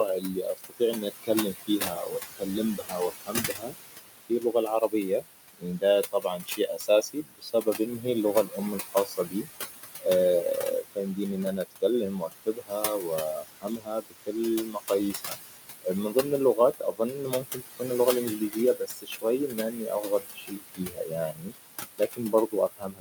اللي أستطيع إني اتكلم فيها وأتكلم بها وأفهم بها هي اللغة العربية ده طبعا شيء اساسي بسبب ان هي اللغة الام الخاصة به فيمديني إن أنا أتكلم واكتبها وافهمها بكل مقاييسها من ضمن اللغات أظن ممكن تكون اللغة بس شوي ماني أفضل شيء فيها يعني. لكن برضو أفهمها شوية